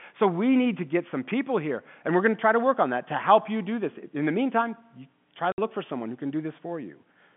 So we need to get some people here and we're going to try to work on that to help you do this. In the meantime, try look for someone who can do this for you